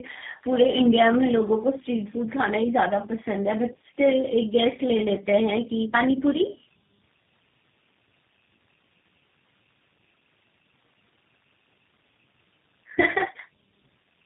पूरे इंडिया में लोगों को स्ट्रीट फूड खाना ही ज्यादा पसंद है बट स्टिल एक गैस ले लेते हैं कि पानी पूरी